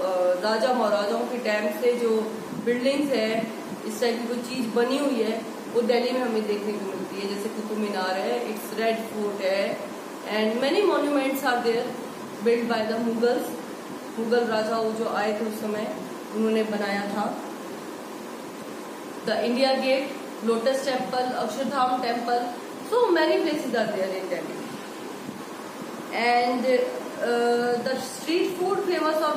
राजा महाराजाओं के टाइम से जो बिल्डिंग्स है इस टाइप की कोई चीज़ बनी हुई है वो दिल्ली में हमें देखने को मिलती है जैसे कुतुब मीनार है इट्स रेड फोर्ट है and many monuments are there build by the Mughals Mughal वो जो आए थे उस समय उन्होंने बनाया था the India gate lotus temple Akshardham temple so many places are there in gate and the street food famous of